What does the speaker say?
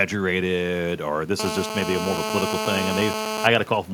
exaggerated or this is just maybe a more of a political thing. And they, I got a call from